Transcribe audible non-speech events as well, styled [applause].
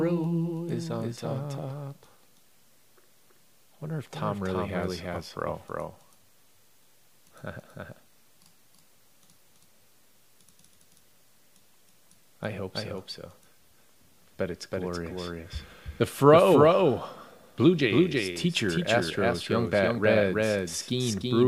fro is on top. I wonder if Tom really has a fro. [laughs] I hope so. Bet it's glorious. The fro. Blue Jays, Teacher, Astros, Young Bat, Reds, Skeen,